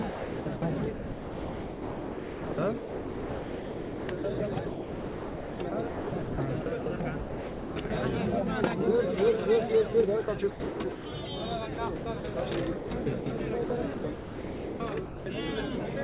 هل سير